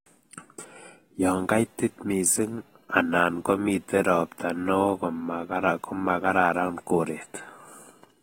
yo kaitit mising anan komiten ropta neoo komagararan koret